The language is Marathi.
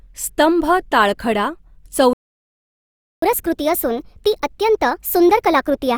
स्तंभ ताळखडा चौरस्कृती असून ती अत्यंत सुंदर कलाकृती